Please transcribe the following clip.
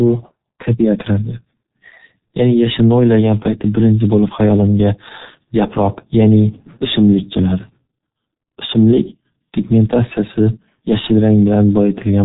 bu tabiat ramzi. Men yashilni o’ylagan paytimda birinchi bo‘lib hayolimga yaproq ya’ni o‘simlik keladi. O‘simlik pigmentatsiyasi yashil rang bilan boyitilgan